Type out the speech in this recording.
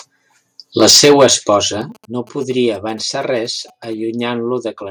La seua esposa no podria avançar res allunyant-lo de